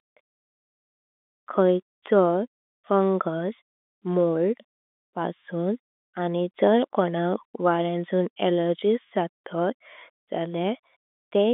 खायच्याय fungus mould पासून। आणि जर कोनांक वार्‍यांसून अलर्जीज जातात जाल्या ते